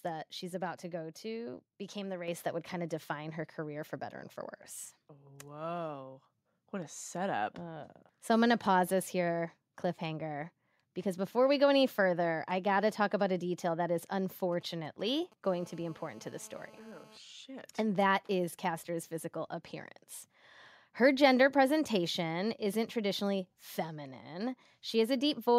that she's about to go to became the race that would kind of define her career for better and for worse. Whoa. What a setup. Uh. So I'm going to pause this here, cliffhanger, because before we go any further, I got to talk about a detail that is unfortunately going to be important to the story. Oh, shit. And that is Caster's physical appearance. Her gender presentation isn't traditionally feminine. She has a deep